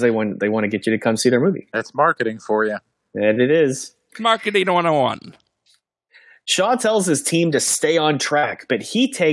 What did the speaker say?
they want they want to get you to come see their movie. That's marketing for you. And it is. Marketing 101. Shaw tells his team to stay on track, but he takes